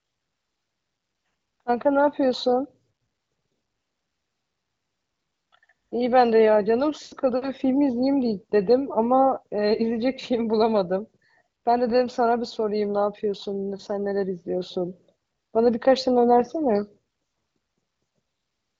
Kanka ne yapıyorsun? İyi ben de ya. Canım sıkıldı. bir Film izleyeyim diye dedim ama e, izleyecek film bulamadım. Ben de dedim sana bir sorayım ne yapıyorsun? Sen neler izliyorsun? Bana birkaç tane önersene.